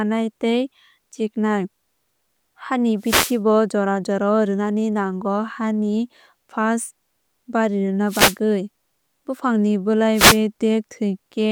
chanai tei chirnai. Ha ni bithi bo jora jora o rwuna nango ha ni fas barirwuna bagwui. Bwfangni blai bedek thwuikhe